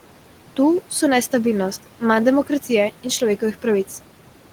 Tu so nestabilnost, manj demokracije in človekovih pravic.